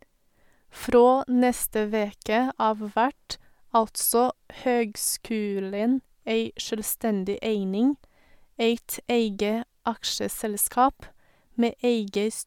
Frå neste veke av vert altså høgskulen ei sjølvstendig eining, eit eige aksjeselskap med eige